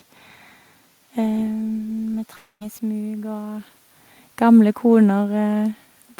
Med trange smug og gamle koner